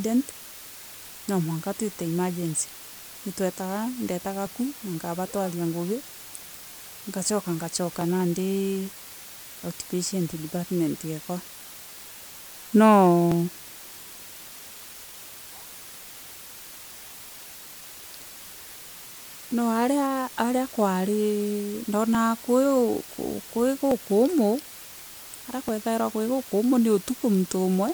no mwanka twite emergency twetaga ndataga ku na nkabatonyia ngugi ngacooka nkacooka nandi outpatient department ekwa no aria kwari ndonago kwi kukaamu aria ndaonaga kwi kukuumu ni utuko mtuntu umwe.